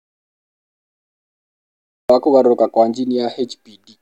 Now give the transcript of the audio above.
wa kũgarũrũka kwa jini ya HPD.